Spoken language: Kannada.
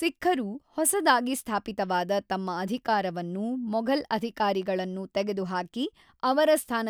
ಸಿಖ್ಖರು ಹೊಸದಾಗಿ ಸ್ಥಾಪಿತವಾದ ತಮ್ಮ ಅಧಿಕಾರವನ್ನು ಮೊಘಲ್ ಅಧಿಕಾರಿಗಳನ್ನು ತೆಗೆದುಹಾಕಿ ಅವರ